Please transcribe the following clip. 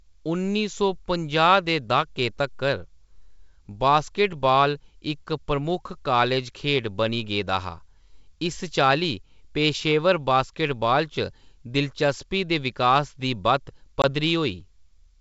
उन्नी सौ पंजाह् दे द्हाके तक्कर, बास्केटबॉल इक प्रमुख कालेज खेढ बनी गेदा हा, इस चाल्ली पेशेवर बास्केटबॉल च दिलचस्पी दे विकास दी बत्त पद्धरी होई।